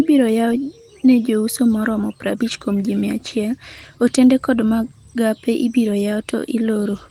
ibiro yaw ne jouso moromo 50 kuom ji 100,otende kod magape ibiro yaw to iloro